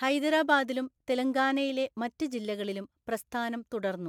ഹൈദരാബാദിലും തെലങ്കാനയിലെ മറ്റ് ജില്ലകളിലും പ്രസ്ഥാനം തുടർന്നു.